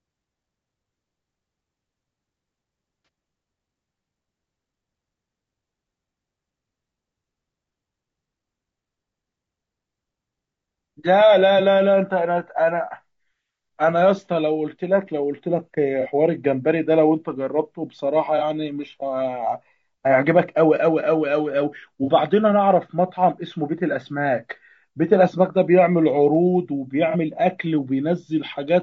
لا لا لا لا انت انا انا انا يا اسطى لو قلت لك لو قلت لك حوار الجمبري ده لو انت جربته بصراحه يعني مش ه- هيعجبك قوي قوي قوي قوي قوي وبعدين انا اعرف مطعم اسمه بيت الاسماك بيت الاسماك ده بيعمل عروض وبيعمل اكل وبينزل حاجات